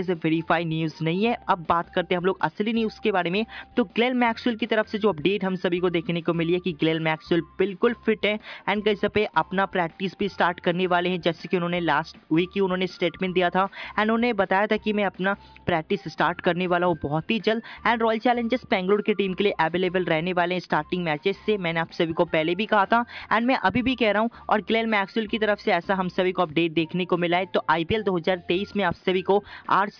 से verify news नहीं है अब बात करते हैं हम लोग असली न्यूज़ के बारे में तो ग्लेन मैक्सवेल की तरफ से जो अपडेट हम सभी को देखने को मिली है कि ग्लेन मैक्सवेल बिल्कुल फिट है एंड कहीं यहाँ पे अपना प्रैक्टिस भी स्टार्ट करने वाले हैं जैसे कि उन्होंने लास्ट वीक ही उन्होंने स्टेटमेंट दिया था एंड उन्होंने बताया था कि मैं अपना प्रैक्टिस स्टार्ट करने वाला हूँ बहुत ही जल्द एंड रॉयल चैलेंजर्स बेंगलोर की टीम के लिए अवेलेबल रहने वाले हैं स्टार्टिंग मैचेस से मैंने आप सभी को पहले भी कहा था एंड मैं अभी भी कह रहा हूँ और ग्लेन मैक्सुल की तरफ से ऐसा हम सभी को अपडेट देखने को मिला है तो आई पी में आप सभी को आर